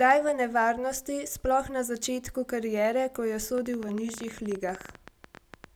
kdaj v nevarnosti, sploh na začetku kariere, ko je sodil v nižjih ligah?